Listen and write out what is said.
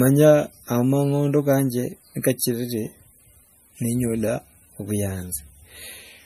manya ao mang'ondo kanje kachirire ninyola obuyanzi.